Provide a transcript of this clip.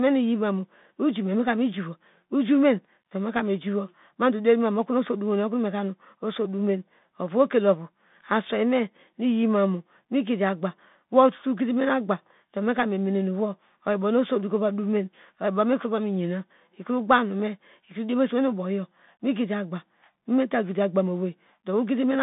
nu iyimamo ojome mekamijowo ojome domeka mejowo mado derima mo okono oso dom woyo oyobono so osodome ovo okal oyo aswei me noyimamu megidi agba wototugidime do meka megidiwo oyobownu oso dome ikro gban numeta gidi ugba moowi dowei ogidime